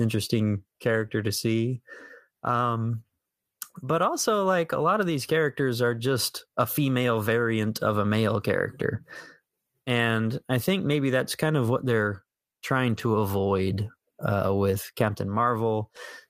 interesting character to see. Um, but also, like a lot of these characters are just a female variant of a male character. And I think maybe that's kind of what they're trying to avoid uh, with Captain Marvel,